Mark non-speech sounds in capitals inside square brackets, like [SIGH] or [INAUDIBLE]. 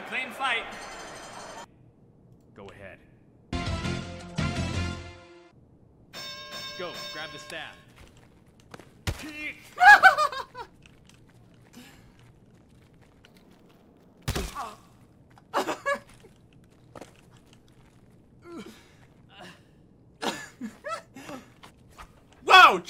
clean fight. Go ahead. Go, grab the staff. [LAUGHS] Oh,